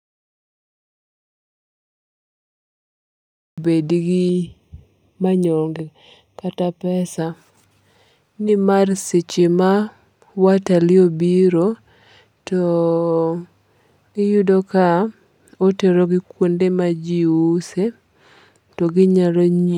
[pause} bed gi manyonge kata pesa. Nimar seche ma watalii obiro to iyudo ka otero gi kuonde ma ji use to ginyalo